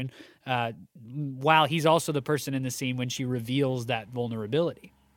uh, while he's also the person in the scene when she reveals that vulnerability.